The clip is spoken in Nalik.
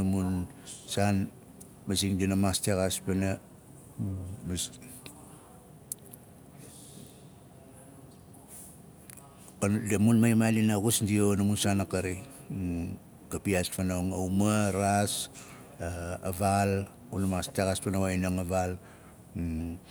mun saan masing dina maas texaas pana a mun maimaai dina xus ndia wana mun saan a kari ga piyaat fanong a uma a raas a vaal guna maas texaas pana woxanang a vaal